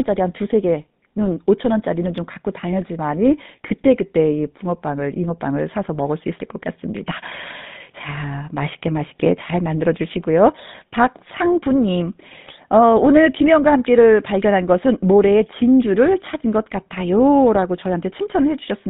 원짜리 한 두세 개는 5천 원짜리는 좀 갖고 다녀지만이 그때 그때 이 붕어빵을 잉어빵을 사서 먹을 수 있을 것 같습니다. 자, 맛있게 맛있게 잘 만들어 주시고요. 박상부님, 어, 오늘 김영과 함께를 발견한 것은 모래의 진주를 찾은 것 같아요. 라고 저희한테 칭찬을 해주셨습니다.